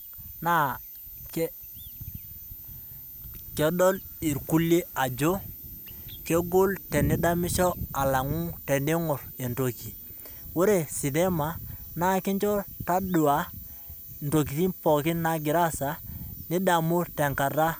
na kedol irkulie ajo kegol kedamisho alangu teneingur entoki, ore sintema na enkincho taduo ntokitin pookin nagira aasa nidamu tenkata